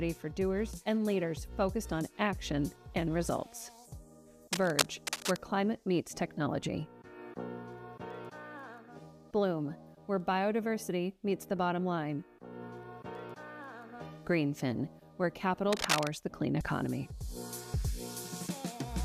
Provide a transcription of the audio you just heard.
for doers and leaders focused on action and results. Verge, where climate meets technology. Bloom, where biodiversity meets the bottom line Greenfin, where capital powers the clean economy.